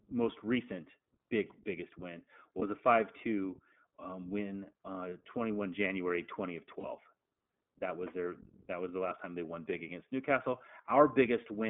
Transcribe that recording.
most recent big biggest win was a five two um, win uh, twenty one January twenty of twelve. That was their that was the last time they won big against Newcastle. Our biggest